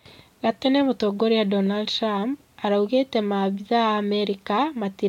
gatene mũtongoria Donald Trump araugĩte maabitha ma Amerika